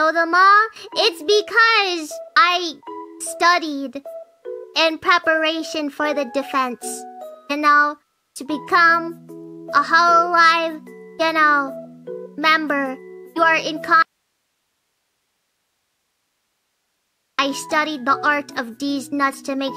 them all? It's because I studied in preparation for the defense, you know, to become a hololive, you know, member. You are in constant I studied the art of these nuts to make